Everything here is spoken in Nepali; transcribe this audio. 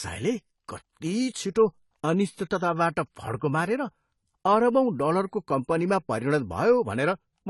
व्यवसायले कति छिटो अनिश्चितताबाट फड्को मारेर अरबौँ डलरको कम्पनीमा परिणत भयो भनेर म